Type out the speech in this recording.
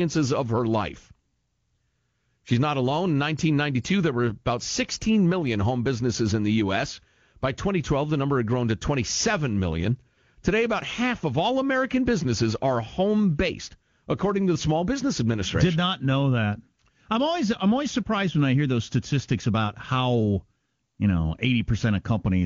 of her life. She's not alone. In 1992, there were about 16 million home businesses in the U.S. By 2012, the number had grown to 27 million. Today, about half of all American businesses are home based according to the Small Business Administration. Did not know that. I'm always I'm always surprised when I hear those statistics about how you know 80% of companies